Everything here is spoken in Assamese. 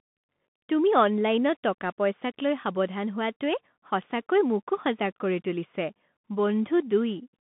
তুমি অনলাইনত টকা পইচাক লৈ সাৱধান হোৱাটোৱে সঁচাকৈ মোকো সজাগ কৰি তুলিছে। বন্ধু দুই